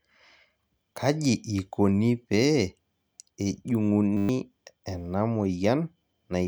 kaji ikoni pee ejunguni enamoyian